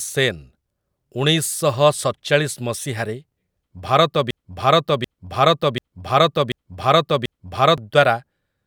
ସେନ୍, ଉଣେଇଶ ଶହ ସତଚାଳିଶ ମସିହାରେ ଭାରତ ଦ୍ୱାରା